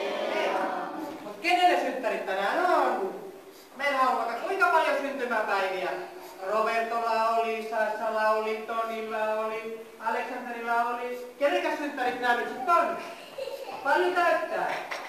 Saksalla lauli, Tonilla oli, Aleksanterilla oli. Kenekäs synttärit nää nyt sit on? Paljon täyttää?